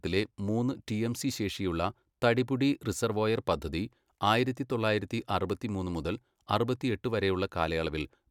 മൂന്ന് ടിഎംസി ശേഷിയുള്ള തടിപുടി റിസർവോയർ പദ്ധതി ആയിരത്തി തൊള്ളായിരത്തി അറുപത്തിമൂന്ന് മുതൽ അറുപത്തിയെട്ട് വരെയുള്ള കാലയളവിൽ